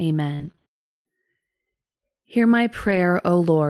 Amen. Hear my prayer, O Lord.